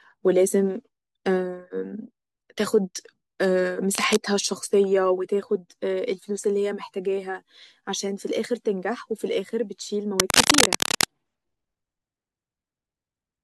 ولازم آم، تاخد آه، مساحتها الشخصية وتاخد آه، الفلوس اللي هي محتاجاها عشان في الآخر تنجح وفي الآخر بتشيل مواد كتيرة